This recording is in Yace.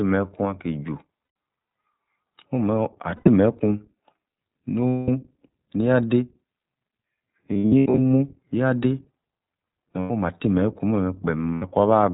ikun aki-ju. momor attimeyi ikun, no-mu, nia-dei, nyi, omu yah-dei nah-mo-mah ti meyi ikun meh-meh kpeeem akuan-ba